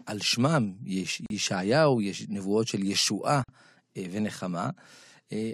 על שמם, יש, ישעיהו, יש נבואות של ישועה אה, ונחמה. אה,